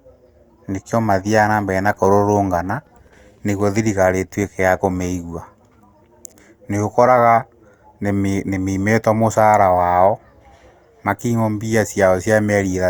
nĩkĩo mathiaga na mbere na kũrũrũngana, nĩguo thirikari ĩtuĩke ya kũmeigua, nĩũkoraga nĩmeimĩtwo mũcaara wao, makimwo mbia ciao cia mĩeri